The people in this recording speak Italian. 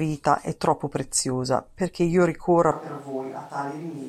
vita è troppo preziosa, perché io ricorra per voi a tali rimedi.